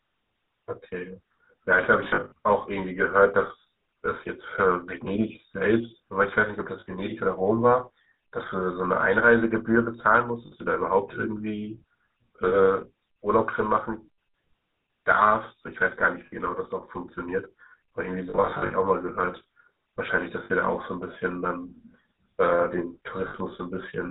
okay. Ja, ich glaube, ich habe auch irgendwie gehört, dass das jetzt für Venedig selbst, aber ich weiß nicht, ob das Venedig oder Rom war, dass du so eine Einreisegebühr bezahlen musst, dass du da überhaupt irgendwie äh, Urlaub drin machen darfst. Ich weiß gar nicht, genau das auch funktioniert. Aber irgendwie sowas habe ich auch mal gehört. Wahrscheinlich, dass sie da auch so ein bisschen dann äh, den Tourismus so ein bisschen